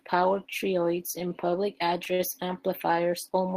power triodes in public-address amplifiers almost